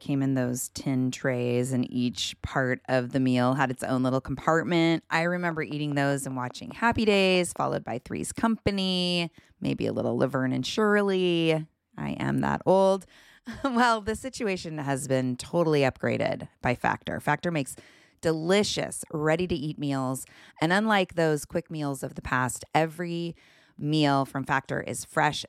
came in those tin trays, and each part of the meal had its own little compartment. I remember eating those and watching Happy Days, followed by Three's Company, maybe a little Laverne and Shirley. I am that old. well, the situation has been totally upgraded by Factor. Factor makes delicious, ready to eat meals. And unlike those quick meals of the past, every meal from Factor is fresh,